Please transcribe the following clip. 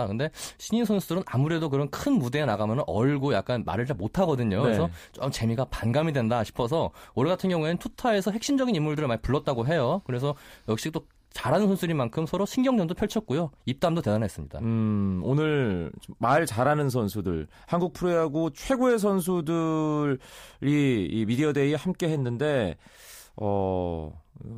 근데 신인 선수들은 아무래도 그런 큰 무대에 나가면 얼고 약간 말을 잘 못하거든요. 네. 그래서 좀 재미가 반감이 된다 싶어서 올해 같은 경우에는 투타에서 핵심적인 인물들을 많이 불렀다고 해요. 그래서 역시 또 잘하는 선수인 만큼 서로 신경전도 펼쳤고요. 입담도 대단했습니다. 음, 오늘 말 잘하는 선수들, 한국 프로야구 최고의 선수들이 이미디어데이 함께 했는데, 어,